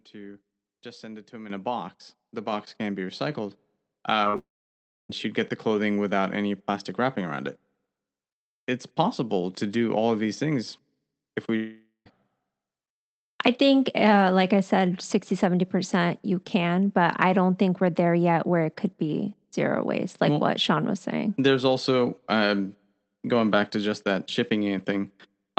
to just send it to him in a box. The box can be recycled, uh, she'd get the clothing without any plastic wrapping around it. It's possible to do all of these things if we I think, uh, like I said, 60, 70% you can, but I don't think we're there yet where it could be zero waste, like well, what Sean was saying. There's also um, going back to just that shipping thing.